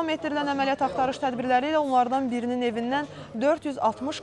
Davam etdirilən əməliyyat axtarış tədbirləri ilə onlardan birinin evindən 460